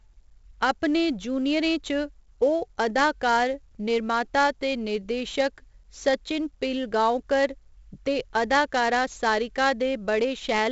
अपने जूनियरें च, ओह् अदाकार, निर्माता ते निर्देशक सचिन पिलगाओकर ते अदाकारा सारिका दे बड़े शैल